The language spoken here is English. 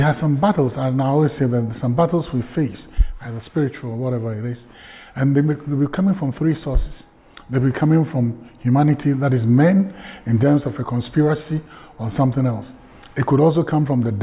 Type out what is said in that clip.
are some battles, and I always say that some battles we face, either spiritual or whatever it is, and they may, they'll be coming from three sources. They'll be coming from humanity, that is, men, in terms of a conspiracy or something else. It could also come from the